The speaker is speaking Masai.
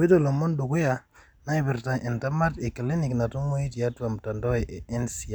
epoito ilomon dukuya napirta etemat e clinic natumoyu tiatua mtandao e NCI.